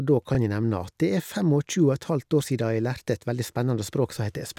da kan jeg nevne at det er fem og tjue og et halvt år sia jeg lærte et veldig spennende språk som heter